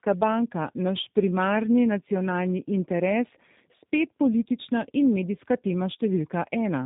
banka, naš primarni nacionalni interes, spet politična in medijska tema številka ena.